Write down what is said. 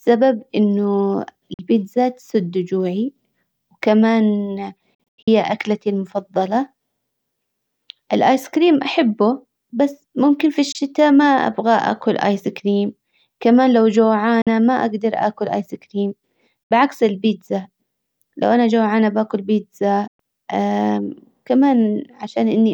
السبب انه البيتزا تسد جوعي. وكمان هي اكلتي المفضلة. الايس كريم احبه بس ممكن في الشتا ما ابغى اكل ايس كريم كمان لو جوعانة ما اقدر اكل ايس كريم بعكس البيتزا لو انا جوعانة باكل بيتزا كمان عشان اني